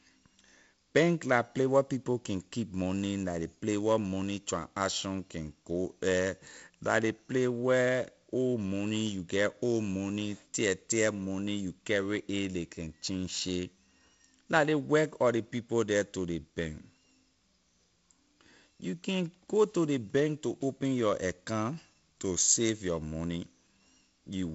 bank la place where people can keep money la ley place where money transaction can go air la ley place where old money you get old money tear tear money you carry a ley can change it la ley work or ley people there to ley bank you can go to the bank to open your account to save your money you